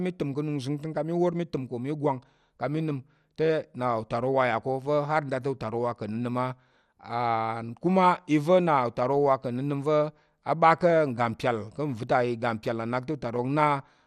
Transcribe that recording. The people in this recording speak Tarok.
mi təm ka̱ anung zəngtə̱ng kang mi wor mi təm ko mi gwang kang mi nnəm te na utarok uwa yà ko va̱ har nda na utarok uwa ka̱ nnəna̱m á and- kuma iva̱ na utarok uwa ka̱ nnənəm va̱ a ɓa ka̱ ngga mpyal ka̱ va̱ ta i ga mpyal te na nak utarok na